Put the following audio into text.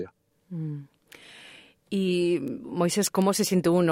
Mm. Y Moisés, ¿cómo se siente uno